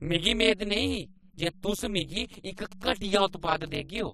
मिगी मेद नेईं ही जे तुस मिगी इक घटिया उत्पाद देगेओ ।